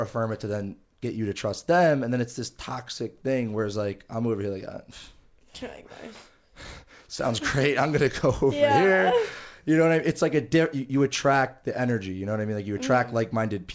affirm it to then get you to trust them, and then it's this toxic thing. Whereas like I'm over here like, oh, sounds great, I'm gonna go over yeah. here you know what I mean? It's like a di- you attract the energy. You know what I mean? Like you attract mm-hmm. like-minded